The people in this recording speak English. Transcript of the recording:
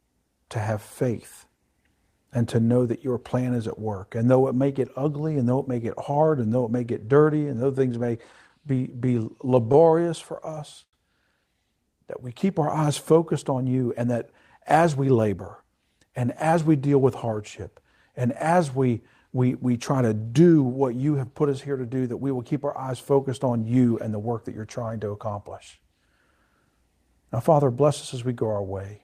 to have faith and to know that your plan is at work. And though it may get ugly, and though it may get hard, and though it may get dirty, and though things may be, be laborious for us, that we keep our eyes focused on you and that as we labor and as we deal with hardship and as we, we, we try to do what you have put us here to do, that we will keep our eyes focused on you and the work that you're trying to accomplish. Now, Father, bless us as we go our way.